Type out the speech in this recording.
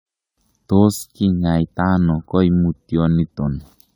Tot kinyaita ono koimutiondoniton?